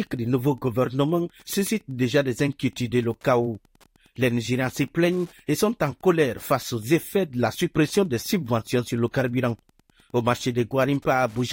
du nouveau gouvernement suscite déjà des inquiétudes et le chaos. Les Nigériens s'y plaignent et sont en colère face aux effets de la suppression des subventions sur le carburant. Au marché de Guarimpa à Abuja,